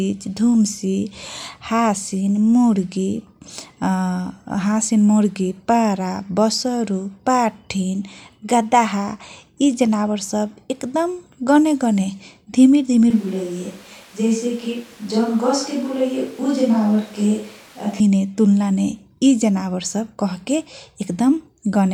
धुम्सी हाँसीन मुर्गी हाँसिन, मुर्गी, पारा, बसरू, पाठीन, गादाहा, इ जनावर सब एक दम गने गने घिमीर घिमीर बुलैये । जैसेकी जवन गसके बुलैये उ जनावरके अथिने तुलनाने इ जनावर सब कहके एकदम गने